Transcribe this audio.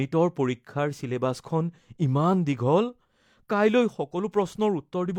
গণিতৰ পৰীক্ষাৰ ছিলেবাছখন ইমান দীঘল। কাইলৈ সকলো প্ৰশ্নৰ উত্তৰ দিব